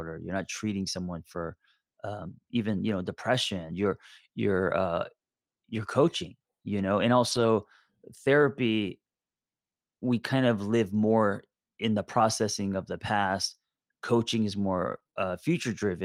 You're not treating someone for um, even you know depression. You're you're uh, you're coaching, you know, and also therapy, we kind of live more in the processing of the past. Coaching is more uh, future driven.